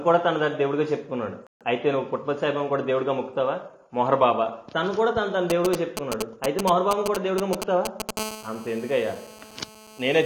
కూడా తన తన దేవుడిగా చెప్పుకున్నాడు అయితే నువ్వు పుట్టపతి సాయిబాబు కూడా దేవుడిగా మొక్కుతావా మొహర్ బాబా తను కూడా తను తన దేవుడిగా చెప్పుకున్నాడు అయితే మొహర్ కూడా దేవుడిగా మొక్కుతావా అంత ఎందుకయ్యా నేనే